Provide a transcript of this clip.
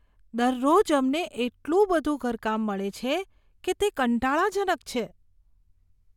દરરોજ અમને એટલું બધું ઘરકામ મળે છે કે તે કંટાળાજનક છે.